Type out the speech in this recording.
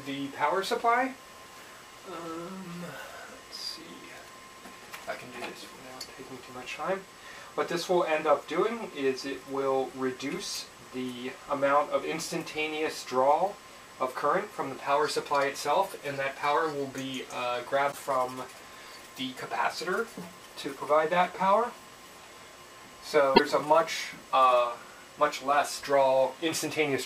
the power supply. Um, let's see. I can do this without taking too much time. What this will end up doing is it will reduce the amount of instantaneous draw of current from the power supply itself, and that power will be uh, grabbed from the capacitor to provide that power. So there's a much uh, much less draw instantaneous